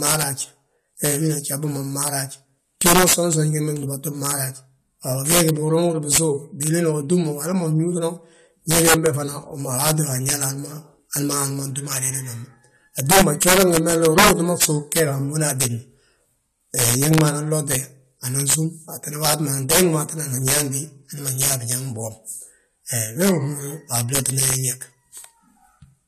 maraa haj, he wina gjabu ma mmaara haj, gjooran gsonsonji ma gdatu mmaara haj. Geegi biruŋ bisów, diilin we utúm hala ma wi ñúu doron, ñég ma fana uma haatir a ñaana haji ma hali ma ntúm a diilin wamba. Atúmma gjooran gembe uruŋti ma gsów gee nan buni atédi ma. He ñég ma anan lote hana anan sów, ndi waati ma nteeg mo anti ma nan yaanti, ana ma nñaa biñaŋ biwom. He wee wi nhúr a blotina ñég.